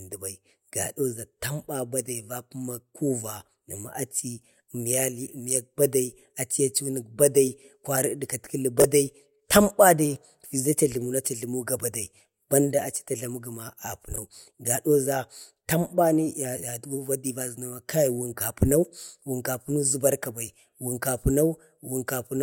əmdəbai. gado zaktamba bade va pəma kuva mama chi əmnyali əmyak badi, achiye achi wunək badi, kwari dəkatkəli badi tamba dai ʒa acha jləmu, acha jlumu ga badai, banda achi da jlamu gəna apunau. gadau ʒa tambarni ya dukwa badi a ʒəna ma kai wun kapunau kai. wun kapunau ʒa barka bai. wun kapunau, wun kapunau